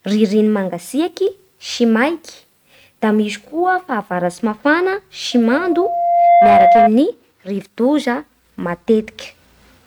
ririny mangatsiaky sy maiky, da misy kosa fahavaratsy mafana sy mando miaraky amin'ny rivo-doza matetika.